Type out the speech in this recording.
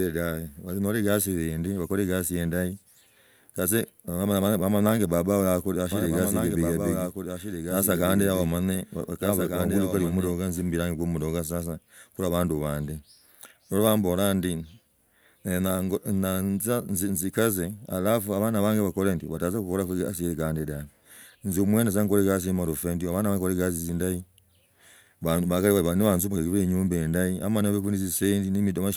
iba indinyu bakhole egasi indahi banyenga babaho yashira egasi ye shibikabiki. Sasa kandi yaha banganya bakulekho ndudoka ise mbilengeho mudoka sasa kula abandu bandia khulwa lwa mbola ndi naanza nzi nzikaza halafiabana banje bakole ndi bataze khugola egasi yakhandi dabe. Nziomwani ekore kazi yamurufa ndio abana banje bakhole tzigazi tzindahi, khandi banzugulekho inyumba indahi.